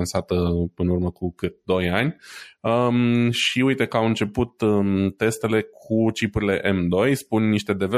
lansată în urmă cu cât 2 ani um, și uite că au început um, testele cu chipurile M2, spun niște